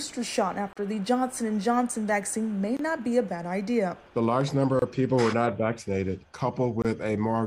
shot after the Johnson & Johnson vaccine may not be a bad idea. The large number of people who are not vaccinated, coupled with a more